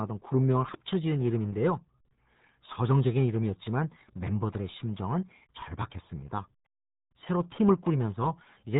그룹명을 합쳐 지은 이름인데요. 서정적인 이름이었지만 멤버들의 심정은 절박했습니다. 새로 팀을 꾸리면서 이젠